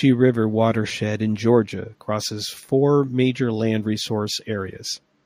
River watershed in Georgia crosses four major land resource areas.